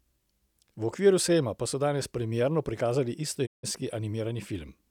V okviru sejma pa so danes premierno prikazali istoimenski animirani film.